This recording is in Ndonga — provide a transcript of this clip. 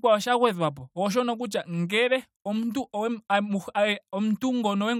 sha gwedhwapo ooshono kutya ngele omuntu owe mu- amuhe ayehe omuntu nguno owemu